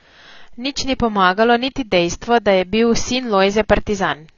Nič ni pomagalo niti dejstvo, da je bil sin Lojze partizan,